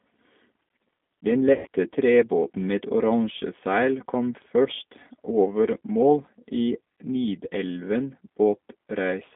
Den lette trebåten med oransje seil kom først over mål i Nidelven båtræs.